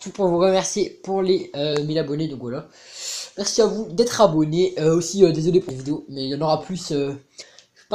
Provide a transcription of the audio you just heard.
pour vous remercier pour les 1000 euh, abonnés. Donc voilà. Merci à vous d'être abonné. aussi, désolé pour de vidéos, mais il y en aura plus